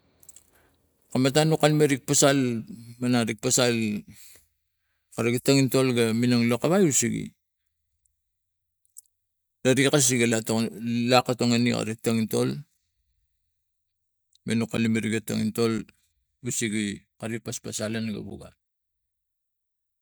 Kam matan nok kalume pasal ma nare rik pasal kare ge tongintol ga minung lakawai usege na neri akas iga lak tokon lak akotongen ori tongintol mano kalume ra tonginto usege kari paspas alan lav gun